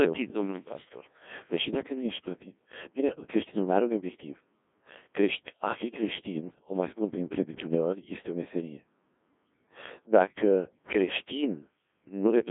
plătit, domnule pastor. Păi și dacă nu ești plătit? Bine, creștinul mai are un obiectiv. Crești, a fi creștin, o mai spun prin predici uneori, este o meserie. Dacă creștin nu